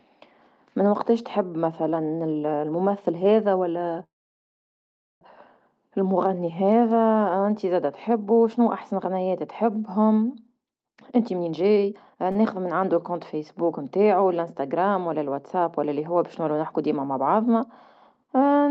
من وقتاش تحب مثلا الممثل هذا ولا المغني هذا انتي زادة تحبو شنو احسن غنيات تحبهوم انتي منين جاي ناخد من عندو حساب فيسبوك نتاعو ولا أنستغرام ولا الواتساب ولا اللي هو باش نولو نحكو ديما مع بعضنا